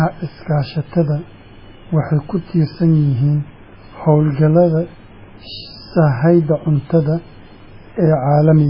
iskaashatada waxay ku tiirsan yihiin hawlgallada sahayda cuntada ee caalamiga